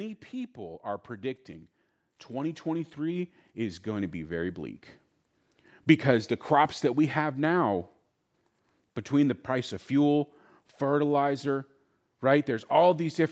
people are predicting 2023 is going to be very bleak because the crops that we have now between the price of fuel, fertilizer, right? There's all these